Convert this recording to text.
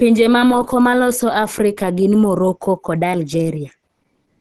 Pinje mamoko maloso Afrika gin Morocco kod Algeria.